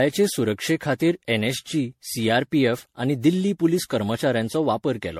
सुरक्षेखातीर NSG, CRPF, आनी Delhi police कर्मचाऱ्यांचो वापर केलो.